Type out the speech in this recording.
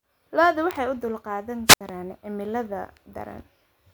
Lo'du waxay u dulqaadan karaan cimilada daran.